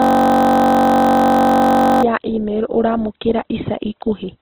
No ya e-mail ũraamũkĩra ica ikuhĩ